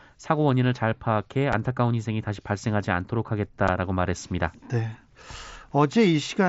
사고 원인을 잘 파악해 안타까운 희생이 다시 발생하지 않도록 하겠다라고 말했습니다. 네. 어제 이